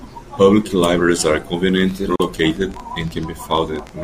Public Libraries are conveniently located, and can be found at